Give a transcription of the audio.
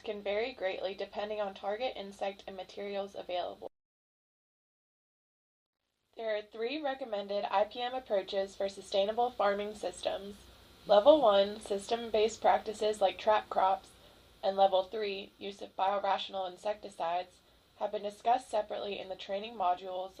can vary greatly depending on target insect and materials available. There are three recommended IPM approaches for sustainable farming systems. Level 1, system-based practices like trap crops, and Level 3, use of biorational insecticides, have been discussed separately in the training modules